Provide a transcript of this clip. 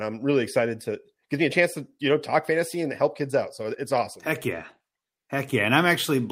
I'm really excited to give me a chance to you know talk fantasy and help kids out. So it's awesome. Heck yeah. Heck yeah. And I'm actually